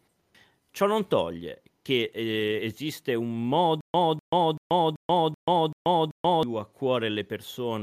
Ciò non toglie che eh, esiste un modo più a cuore le persone,